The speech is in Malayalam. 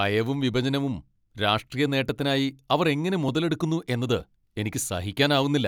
ഭയവും, വിഭജനവും രാഷ്ട്രീയ നേട്ടത്തിനായി അവർ എങ്ങനെ മുതലെടുക്കുന്നു എന്നത് എനിക്ക് സഹിക്കാനാവുന്നില്ല.